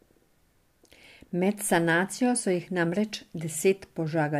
Med sanacijo so jih namreč deset požagali.